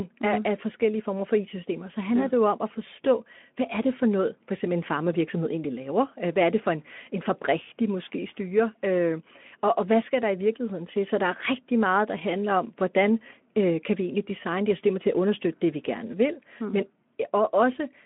mm. af, af forskellige former for IT-systemer, så handler ja. det jo om at forstå, hvad er det for noget, for eksempel en farmavirksomhed egentlig laver? Øh, hvad er det for en, en fabrik, de måske styrer? Øh, og, og hvad skal der i virkeligheden til? Så der er rigtig meget, der handler om, hvordan øh, kan vi egentlig designe de her systemer til at understøtte det, vi gerne vil, mm. men og også